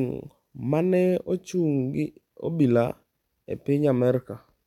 ma ne ochung’ gi obila e piny Amerka